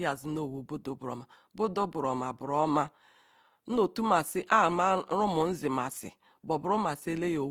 boro-oma boro-omah nnolumasi hah umum nzmasi boh buru masi ele-nyo